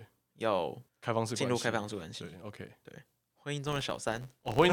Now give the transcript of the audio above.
要开放式进入开放式关系，对，OK，对，婚姻中的小三，哦，婚姻